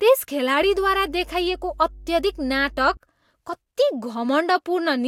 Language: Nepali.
त्यस खेलाडीद्वारा देखाएको अत्यधिक नाटक कति घमण्डपूर्ण नि!